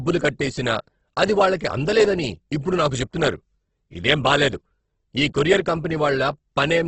డబ్బులు కట్టేసినా, అది వాళ్ళకి అందలేదని ఇప్పుడు నాకు చెప్తున్నారు! ఇదేం బాలేదు. ఈ కొరియర్ కంపెనీ వాళ్ళ పనేం